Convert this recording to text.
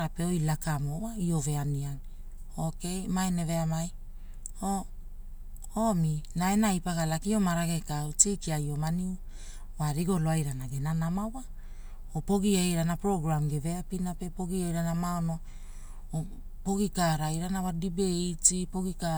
pe oi lakamo iore aniani okei maene. veamai oo, omi? na enenai palaka, ioma ragekau tii kia ioma niu, wa rigolo airana gena nama wa. Wa pogi airana pograam geve apina pe pogi airana maa ono, pogi airana kaairana diebeiti pogi